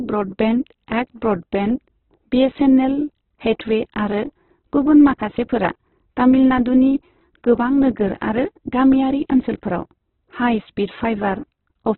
broadband, ACT broadband, BSNL, Hathway आरो गुबुन माखासेफोरा तमिलनाडुनि गोबां नोगोर आरो गामियारि ओनसोलफोराव हाइ स्पिड फाइबार